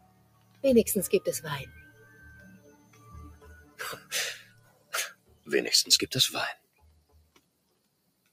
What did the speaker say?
Wenigstens gibt es Wein. Wenigstens gibt es Wein.